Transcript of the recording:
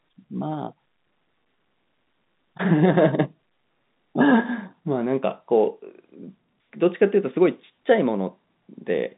まあ、まあなんかこう、どっちかっていうとすごいちっちゃいもので